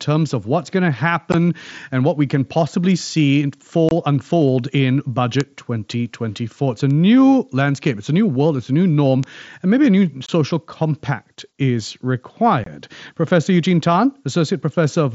terms of what's going to happen and what we can possibly see fall unfold in Budget 2024. It's a new landscape, it's a new world, it's a new norm, and maybe a new social compact is required. Professor Eugene Tan, Associate Professor of